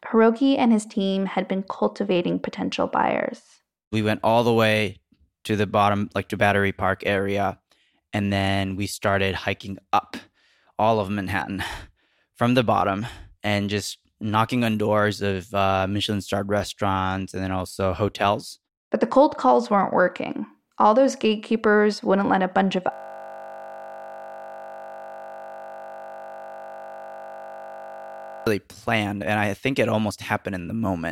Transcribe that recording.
Hiroki and his team had been cultivating potential buyers. We went all the way to the bottom, like to Battery Park area, and then we started hiking up all of Manhattan from the bottom and just knocking on doors of uh, Michelin starred restaurants and then also hotels. But the cold calls weren't working. All those gatekeepers wouldn't let a bunch of really planned, and I think it almost happened in the moment.